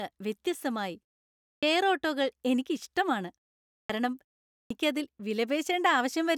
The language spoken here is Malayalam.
വ്യത്യസ്തമായി, ഷെയർ ഓട്ടോകകൾ എനിക്ക് ഇഷ്ടമാണ് , കാരണം എനിക്ക് അതിൽ വിലപേശേണ്ട ആവശ്യം